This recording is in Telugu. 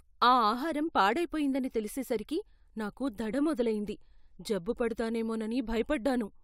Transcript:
ఆ ఆహారం పాడైపోయిందని తెలిసేసరికి నాకు దడ మొదలయ్యింది. జబ్బు పడతానేమోనని భయపడ్డాను.